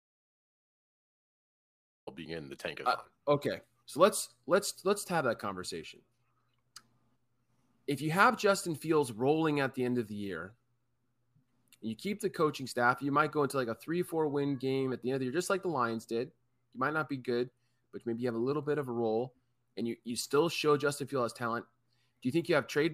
begin the tank Uh, okay, so let's let's let's have that conversation. If you have Justin Fields rolling at the end of the year, and you keep the coaching staff, you might go into like a three, four win game at the end of the year, just like the Lions did. You might not be good, but maybe you have a little bit of a role and you, you still show Justin Field has talent. Do you think you have trade